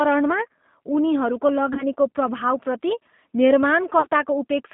उनीहरूको लगानीको प्रभावप्रति निर्माणकर्ताको उपेक्षाबाट